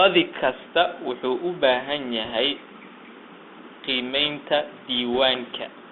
Fadhi kastaa wuxuu u baahan yahay qiimaynta diiwaanka.